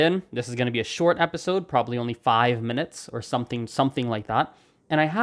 in. This is going to be a short episode, probably only 5 minutes or something something like that. And I